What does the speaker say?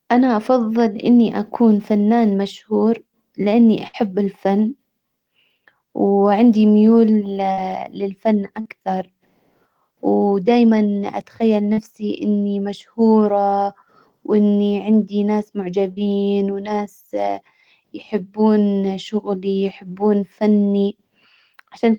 انا افظل اني اكون فنان مشهور لاني احب الفن وعندي ميول للفن اكثر ودايما اتخيل نفسي اني مشهورة واني عندي ناس معجبين وناس يحبون شغلي يحبون فني. عشان